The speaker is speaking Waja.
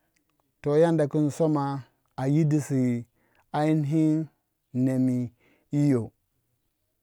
To yanda kun insoma a yidi su ainihi nem yi yoh.